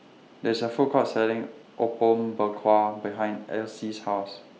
There IS A Food Court Selling Apom Berkuah behind Alcie's House